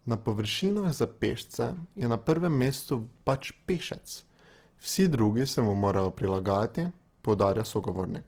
Na površinah za pešce je na prvem mestu pač pešec, vsi drugi se mu morajo prilagajati, poudarja sogovornik.